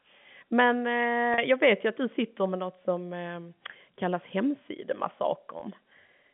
Men eh, jag vet ju att du sitter med något som eh, kallas hemsidemassakern.